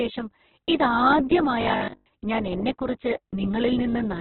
ഇതാദ്യമായാണ് ഞാൻ എന്നെക്കുറിച്ച് നിങ്ങളിൽ നിന്ന്